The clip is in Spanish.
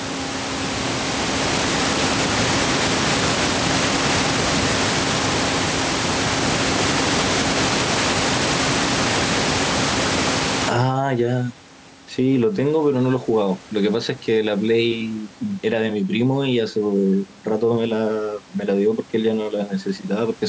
Ah, ya. Sí, lo tengo, pero no lo he jugado. Lo que pasa es que la Play era de mi primo y hace eh, un rato me la, me la dio porque él ya no la necesitaba porque